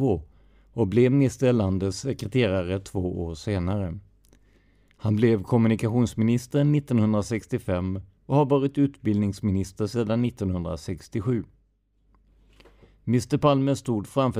och blev Mr Erlanders sekreterare två år senare. Han blev kommunikationsminister 1965 och har varit utbildningsminister sedan 1967. Mr Palme stod framför